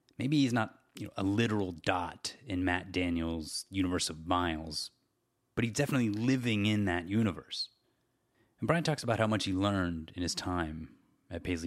Maybe he's not you know, a literal dot in Matt Daniels' universe of miles, but he's definitely living in that universe. And Brian talks about how much he learned in his time at Paisley